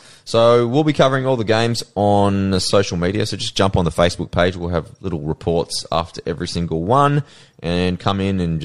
So we'll be covering all the games on social media. So just jump on the Facebook page. We'll have little reports after every single one, and come in and